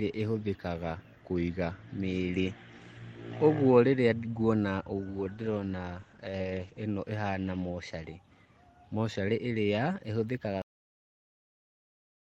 ĩrĩa ĩhũthĩkaga kũiga mĩĩrĩ ũguo rĩrĩa nguona ũguo ndĩrona ĩno ĩhana mocarĩ, mocarĩ ĩrĩa ĩhũthikaga mĩĩrĩ